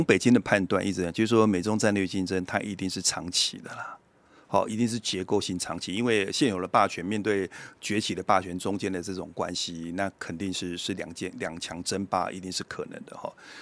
北京的判断一直就就说美中战略竞争，它一定是长期的啦。好，一定是结构性长期，因为现有的霸权面对崛起的霸权中间的这种关系，那肯定是是两件两强争霸，一定是可能的哈。